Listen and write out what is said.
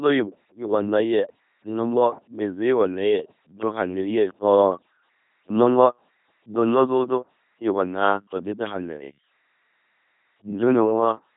yug- yugonnó yê numo bizi yugonnó yê du hanirîe koo, numo du nuududu yugonnãá to di du hanari. Ndû nũwo